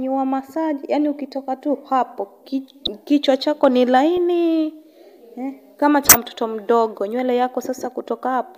masaji. Yaani ukitoka tu hapo kichwa chako ni laini kama cha mtoto mdogo. Nywele yako sasa kutoka hapo